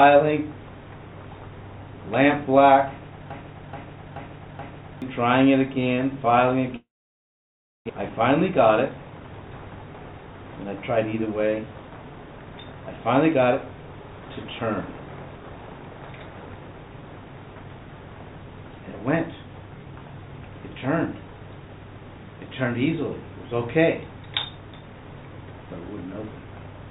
filing, lamp black, trying it again, filing I finally got it and I tried either way. I finally got it to turn. And it went. It turned. It turned easily. It was okay. But it wouldn't open.